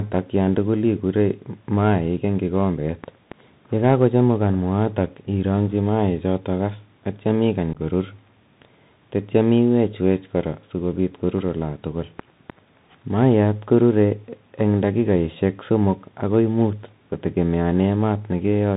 yan tugul ikure maaik eng' kiombet. Ye kakochumukan mwaatak irang'chi maaichotok as atiam ikany korur. Tatiam iwechwech kora si kopit korur ola tugu. Mayat ko rurei eng' dakikoishek somok akoi muut kotegemene maat ne keyatchi.